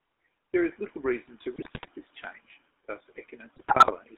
There is little reason to resist this change, thus "Echinosepala"